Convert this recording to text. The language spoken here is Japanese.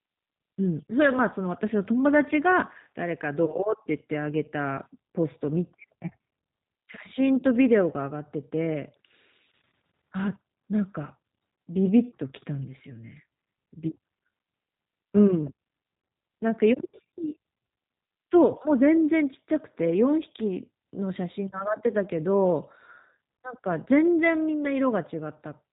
うん、それはまあその私の友達が誰かどうって言ってあげたポスト見て、写真とビデオが上がってて、あ、なんか、ビビッときたんですよね。び、うん。なんかよ、そう、もう全然ちっちゃくて、4匹の写真が上がってたけど、なんか全然みんな色が違った